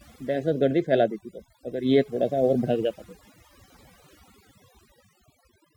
दहशत गर्दी फैला दी थी बस अगर ये थोड़ा सा और भड़क जाता तो